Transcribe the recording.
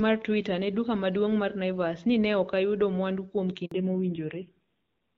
mar twita ne duka maduong' mar naivas ni ne ok ayudo mwandu kuom kinde mowinjore